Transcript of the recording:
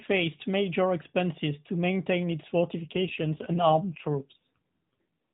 faced major expenses to maintain its fortifications and armed troops.